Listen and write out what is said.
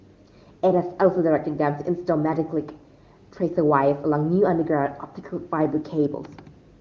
it has also directed them install metallic tracer wires along new underground optical fibre cables